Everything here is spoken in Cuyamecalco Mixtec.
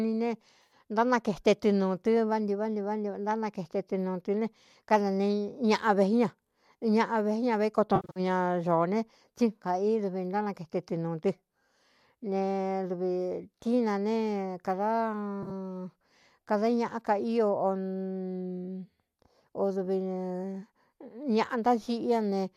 ne áetetɨ nu tɨ́ vá nti vá nti vá ni ntánakaete tɨ nuu tɨ ne káda ne ñaꞌa vé ña ñaꞌa veé ña vé koto nuu ña ñoó ne tsí nga i duvi ntánakaete tɨ nuū tɨ ne dvtína ne dkada iñaꞌa ka o dvi ñaꞌa ntásiꞌí ña ne